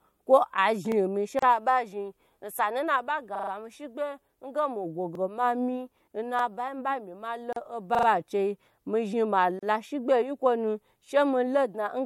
kwo i zhni mi she abe zhi osanu na ba gami shegbe ge mi go ma mi n na byi n mi be mi malo oba chi mi zhni mala shegbe yikwonu she milo dna n